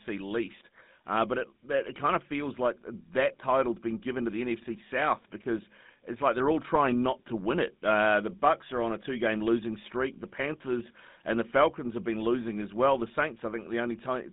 least. Uh, but it, that, it kind of feels like that title's been given to the NFC South because it's like they're all trying not to win it. Uh, the Bucks are on a two-game losing streak. The Panthers and the Falcons have been losing as well. The Saints, I think, the only t-